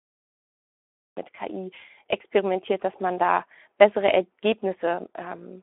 mit KI experimentiert, dass man da bessere Ergebnisse ähm,